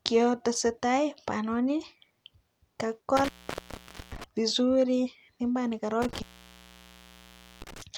kiotesetai bianoni kakikol vizuri mbarani korok